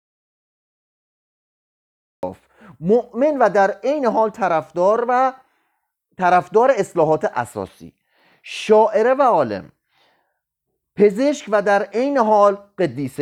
باف مؤمن و در عین حال طرفدار و طرفدار اصلاحات اساسی شاعره و عالم پزشک و در عین حال قدیسه